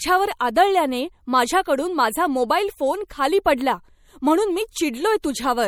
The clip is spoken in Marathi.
माझ्यावर आदळल्याने माझ्याकडून माझा मोबाईल फोन खाली पडला, म्हणून मी चिडलोय तुझ्यावर!